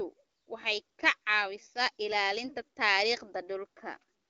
waxay ka caawisaa ilaalinta taariikhda dhulka.